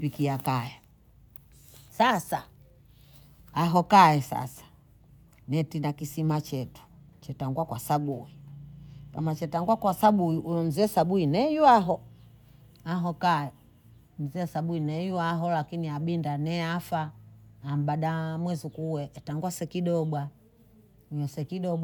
kaya, sasa aho kaya sasa, ne tinda kisima chetu chatangwa kwa sabuyi, kama cha tangwa kwa sabuyi huyo mzee sabuyi ne yu aho, aho kaya, mzee sabuyi ne yu aho lakini abinda ne afa, ambadaa mwezukuu uwe atangwa sekidobwa, huyo sekidobwa